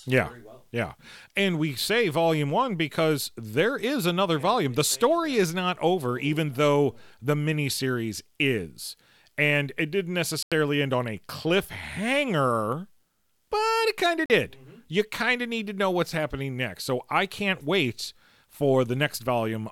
yeah. very well. Yeah. And we say volume one because there is another volume. The story is not over, even though the miniseries is. And it didn't necessarily end on a cliffhanger, but it kind of did. Mm-hmm. You kind of need to know what's happening next. So I can't wait for the next volume